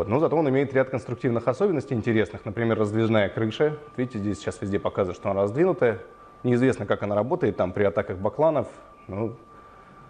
Но зато он имеет ряд конструктивных особенностей интересных. Например, раздвижная крыша. Видите, здесь сейчас везде показывают, что она раздвинутая. Неизвестно, как она работает там при атаках бакланов. Ну,